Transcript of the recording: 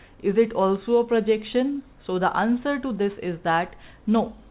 Is it also a projection? So the answer to this is that no,